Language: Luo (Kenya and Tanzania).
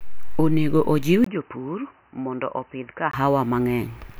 Onego ojiw jopur mondo opidh kahawa mang'eny